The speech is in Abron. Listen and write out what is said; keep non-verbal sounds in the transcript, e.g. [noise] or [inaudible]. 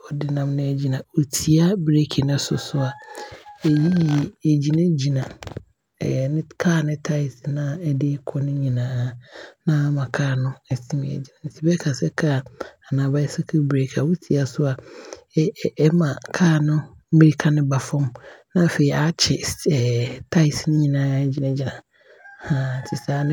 no a ɔde nam no agyina. Ɔtua Break no nso so a, ɛyiyi ɛgyina gyina [hesitation] ne car no Tyres no a ɛde ɛɛkɔ no nyinaa na aama car no atumi agyina. Nti bɛkasɛ car anaa bicycle Break a, wotia so a ɛɛma car no mirika no ba fam, na afei aakye [hesitation] Tyres no nyinaa aagyin gyina [hesitation] nti saa ne